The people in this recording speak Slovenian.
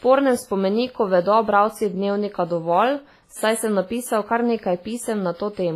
spornem spomeniku vedo bralci Dnevnika dovolj, saj sem napisal kar nekaj pisem na to